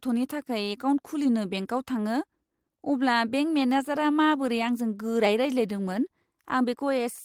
गथ'नि थाखाय एकाउन्ट खुलिनो बेंकआव थाङो, अब्ला बेंक मेनेजारआ माबोरै आंजों गोरायै रायज्लायदोंमोन, आं बेखौ